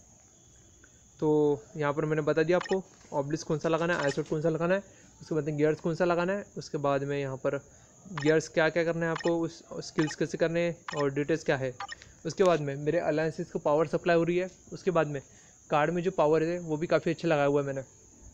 तो यहाँ पर मैंने बता दिया आपको ऑब्लिस कौन सा लगाना है आइसोट कौन सा लगाना है उसके बाद गियर्स कौन सा लगाना है उसके बाद में यहाँ पर गियर्स क्या क्या करना है आपको उस स्किल्स कैसे करने हैं और डिटेल्स क्या है उसके बाद में मेरे अलायसेज को पावर सप्लाई हो रही है उसके बाद में कार्ड में जो पावर है वो भी काफ़ी अच्छा लगाया हुआ है मैंने